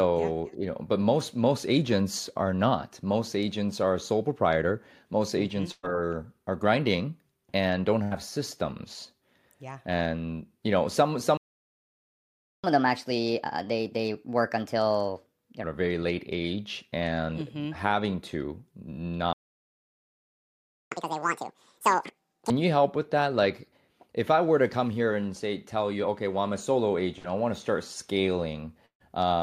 So yeah. you know, but most most agents are not. Most agents are sole proprietor. Most mm-hmm. agents mm-hmm. are are grinding and don't have systems. Yeah. And you know, some some of them actually uh, they they work until you know very late age and mm-hmm. having to not because they want to. So yeah. can you help with that? Like if I were to come here and say, tell you, okay, well, I'm a solo agent, I want to start scaling, uh,